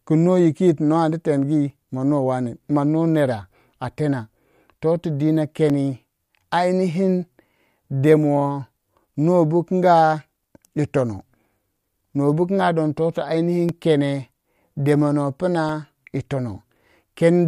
yu no ondu tengu ma nuwei nera a tenah toh tu dina keni ainihi kene demoh nuwa bukunga yi tonoh nobukunga don yoh yuh ainihi kene demana pum a yitonoh hen